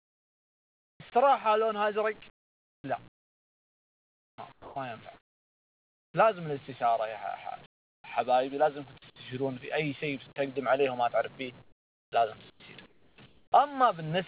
استراحه لونها ازرق لا ما, ما, ما ينفع لازم الاستشاره يا حبايبي لازم تستشيرون في اي شيء تقدم عليه وما تعرف فيه لازم تستشير اما بالنسبه